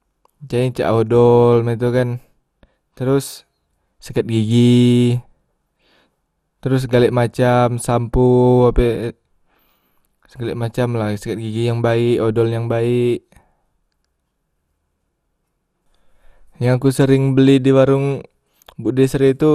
ce cak odol mak itu kan, tros sikat gigi, tros segalek macam sampo ape e segalek macam la sikat gigi yang baek odol yang baek, yang ku sereng beli di warong bumde sri tu